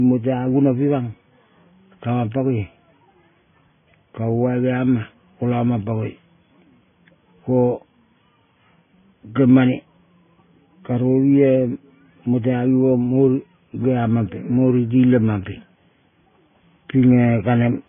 mota guno pimang kamang pangoi kamo, bai geama kola mange pangoi ko kemane karovue motea givong mo gea mampe mo riti mampe pinge kaneng